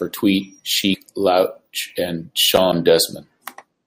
Tweet, Sheek Louch, and Shawn Desman.